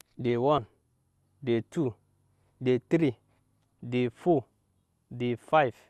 Day one, day two, day three, day four, day five,